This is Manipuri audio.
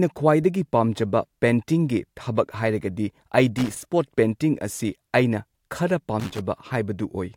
ꯑꯩꯅ ꯈ꯭ꯋꯥꯏꯗꯒꯤ ꯄꯥꯝꯖꯕ ꯄꯦꯟꯇꯤꯡꯒꯤ ꯊꯕꯛ ꯍꯥꯏꯔꯒꯗꯤ ꯑꯩꯗꯤ ꯁ꯭ꯄꯣꯠ ꯄꯦꯟꯇꯤꯡ ꯑꯁꯤ ꯑꯩꯅ ꯈꯔ ꯄꯥꯝꯖꯕ ꯍꯥꯏꯕꯗꯨ ꯑꯣꯏ꯫